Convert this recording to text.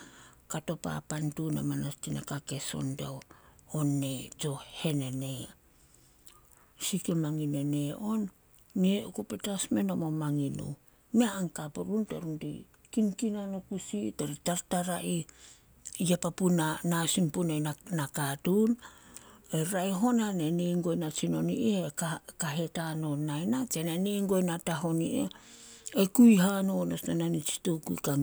kato papan tun amanas di naka ke son dia o nee tsio henene. Si ke mangim e nee on, nee oku petats meno mo mangin nuh. Mei a ka purun terun di kinkinan o kusi tari tartara ih ya papu na- na sin puna nakatuun. E raeh on na nee guai natsinon i ih e ka- kahet hanon nai na tse na nee guai natahon i eh, e kui hanon as na nitsi tokui kan.